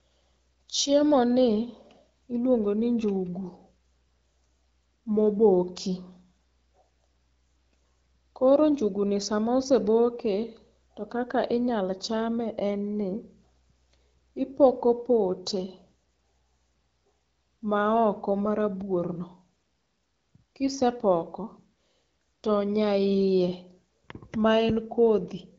chiemo ni iluongo ni njugu moboki, koro njugu ni sama oseboke ,to kaka inyalo chame en ni ipoko pote ma oko maraburno, kisepoko to nya iye ma en kodhi